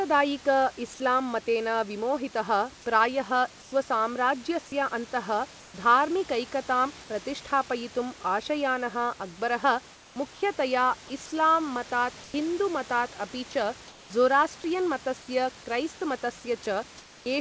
साम्प्रदायिक इस्लाम् मतेन विमोहितः, प्रायः स्वसाम्राज्यस्य अन्तः धार्मिकैकताम् प्रतिष्ठापयितुम् आशयानः अक्बरः मुख्यतया इस्लाम् मतात् हिन्दु मतात् अपि च ज़ोरास्ट्रियन् मतस्य क्रैस्त मतस्य च